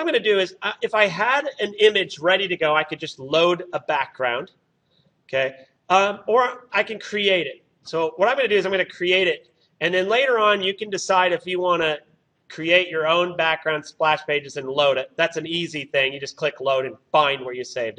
I'm going to do is, uh, if I had an image ready to go, I could just load a background, okay? Um, or I can create it. So what I'm going to do is I'm going to create it. And then later on, you can decide if you want to create your own background splash pages and load it. That's an easy thing. You just click load and find where you saved